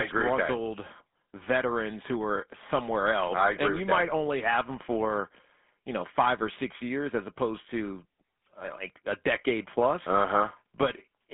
disgruntled veterans who are somewhere else, and you might that. only have them for you know five or six years, as opposed to uh, like a decade plus. Uh huh. But